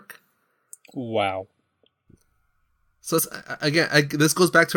Wow. So again, I, this goes back to